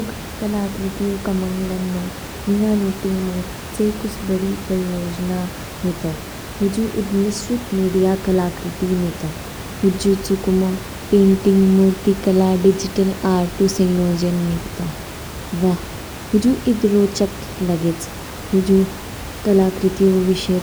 कलाकृति ऊ कमांग लान्नो निंगानु टेम ऊ चेईकिस बड़ी परियोजना नितो। हुजु ईद मिश्रित मीडिया कलाकृति नितो, हुजु चू कुमो पेंटिग, मूर्तिकला, डिजिटल आर्ट ऊ संयोजन नितो। वाह हुजु ईद रोचक लागेच, हुजु कलाकृति ऊ विषय